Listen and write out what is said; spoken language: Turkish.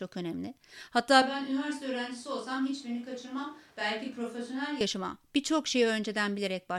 çok önemli. Hatta ben üniversite öğrencisi olsam hiçbirini kaçırmam, belki profesyonel yaşama birçok şeyi önceden bilerek